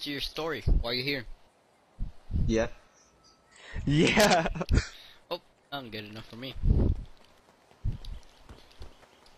your story? Why are you here? Yeah. Yeah. oh, I'm good enough for me.